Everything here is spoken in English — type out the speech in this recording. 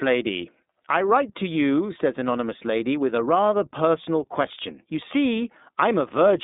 lady I write to you, says Anonymous Lady, with a rather personal question. You see, I'm a virgin.